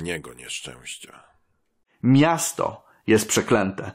niego nieszczęścia. Miasto jest przeklęte,